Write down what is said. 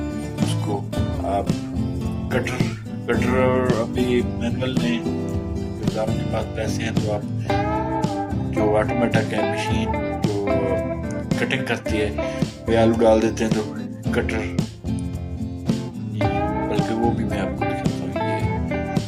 उसको आप cutter cutter अभी मैनुअल लें अगर आपके पास पैसे हैं तो आप जो ऑटोमेटिक है मशीन जो कटिंग करती है वे आलू डाल देते हैं तो कटर बल्कि वो भी मैं आपको दिखाता हूँ